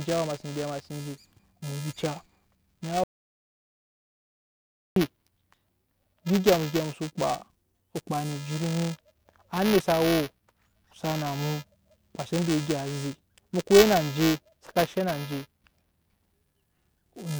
awa ma sen gyɛp je ne envica duk awa gyɛp eje o je ne ejut mu enyi duk egya mu soo gyɛp ekpa o kpa ne ejut enyi anet sa we kusa na mu kpase mbe egya eze mu ko we na nje á she na nje o